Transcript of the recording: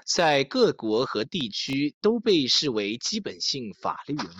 在各国和地区都被视为基本性法律原